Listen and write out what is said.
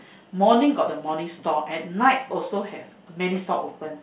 morning got the morning stall at night also have many stall open